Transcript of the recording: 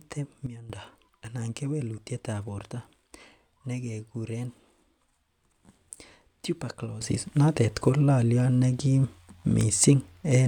notet kole tuguchutet ko